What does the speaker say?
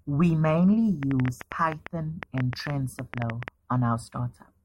We mainly use Python and Tensorflow on our startup.